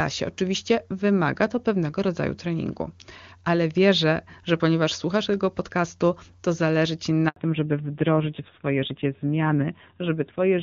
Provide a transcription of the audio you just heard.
da się. Oczywiście wymaga to pewnego rodzaju treningu, ale wierzę, że ponieważ słuchasz tego podcastu, to zależy ci na tym, żeby wdrożyć w swoje życie zmiany, żeby twoje